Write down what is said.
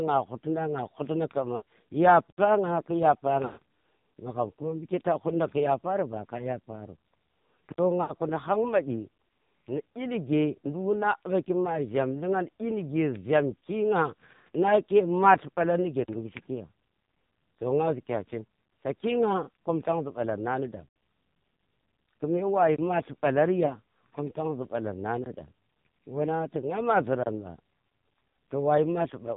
nga khuti nda ku yafa nga, ku yafa ng, ku yafa nga magham kama mbu ta khut nda ke yafa, ka yafaro to kuna han madi mu inuke nduk nana ammaki ma jhamdi nga nu jhamki nga nake malli mbalar nuke shikiya to nga zika chin saki nga kom tanzi mbalar nang nu daam kume wayi madlli mbalarya kom tanzi mbalar nang nu dam mbu wanang tik ngan ma zira n ba kume